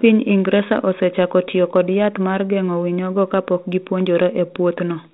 piny Ingresa osechako tiyo kod yath mar geng’o winyogo kapok gipuonjore e puothno.